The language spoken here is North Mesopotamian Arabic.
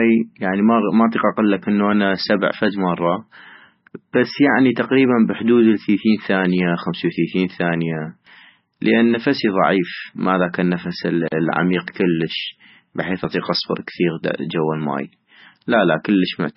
يعني ما اطيق اقلك انا سبع فد مرة ، بس يعني تقريبا بحدود الثيثين ثانية خمسي وثيثين ثانية ، لان فنسي ضعيف ما هذاك النفس العميق كلش، بحيث اطيق اصبر كثيغ جوا الماي ، لا لا كلش